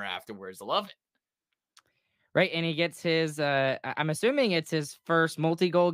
afterwards. I love it. Right, and he gets his. Uh, I'm assuming it's his first multi-goal